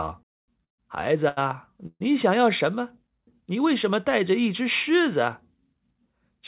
道：“孩子，啊，你想要什么？”你为什么带着一只狮子？